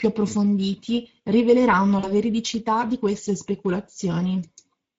più approfonditi riveleranno veridicità di queste speculazioni.